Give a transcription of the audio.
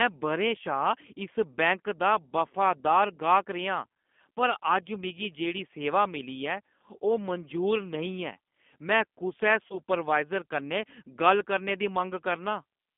में बʼरें शा इस बैंक दा वफादार गाह्क रेहा आं, पर अज्ज मिगी जेह्ड़ी सेवा मिली ऐ ओह् मंजूर नेईं ऐ। में कुसै सुपरवायज़र कन्नै गल्ल करने दी मंग करनां !